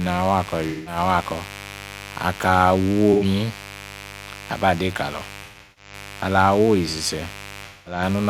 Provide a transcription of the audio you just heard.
awakor awakor, akgior awolnyi, aba de kalor. A'la' wa oyisise